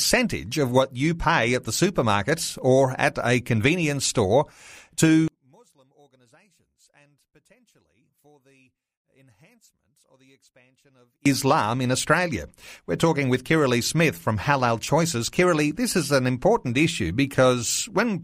percentage of what you pay at the supermarket or at a convenience store to Muslim organizations and potentially for the enhancement or the expansion of Islam in Australia. We're talking with Kiralee Smith from Halal Choices. Kiralee, this is an important issue because when